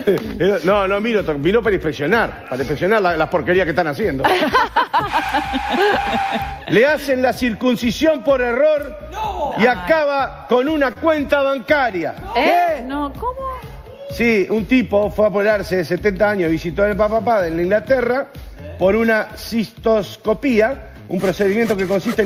no, no miro, vino para inspeccionar, para inspeccionar las porquerías que están haciendo. Le hacen la circuncisión por error y acaba con una cuenta bancaria. ¿Eh? No, ¿cómo? Sí, un tipo fue a apoderarse de 70 años, visitó el papá en Inglaterra por una cistoscopía, un procedimiento que consiste en